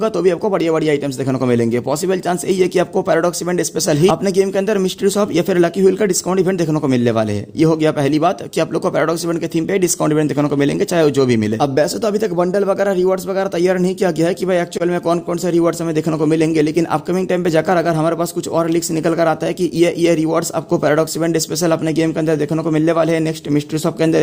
होगा तो भी आपको बढ़िया बढ़िया आइटम्स देखने को मिलेंगे पॉसिबल चांस यही है कि आपको पैराडॉक्स इवेंट स्पेशल ही अपने गेम के अंदर मिस्ट्री शॉप या फिर लकी हुई का डिस्काउंट इवेंट देखने को मिलने वाले है ये हो गया पहली बात कि आप लोग को पैराडॉक्स इवेंट के थीम पे डिस्काउंट इवेंट देखने को मिलेंगे चाहे वो जो भी मिले अब वैसे तो अभी तक बंडल वगैरह रिवॉर्ड्स वगैरह तैयार नहीं किया गया है कि भाई एक्चुअल में कौन कौन से रिवॉर्ड्स हमें देखने को मिलेंगे लेकिन अपकमिंग टाइम पे जाकर अगर हमारे पास कुछ और लिक्स निकल कर आता है कि ये ये रिवॉर्ड्स आपको पैराडॉक्स इवेंट स्पेशल अपने गेम के अंदर देखने को मिलने वाले हैं नेक्स्ट मिस्ट्री शॉप के अंदर